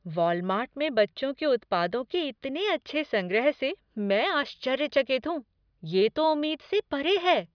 Walmart में बच्चों के उत्पादों के इतने अच्छा संग्रह से मैं आश्चर्यचकित हूँ, ये तो उम्मीद से परे हैं।